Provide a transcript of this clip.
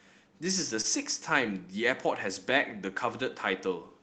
this is the sixth time the airport has bagged the coveted title